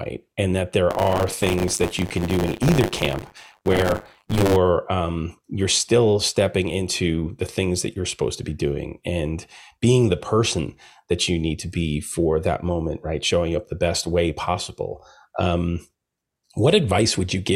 white and that there are things that you can do in either camp where you're um, you're still stepping into the things that you're supposed to be doing and being the person that you need to be for that moment right showing up the best way possible um, what advice would you give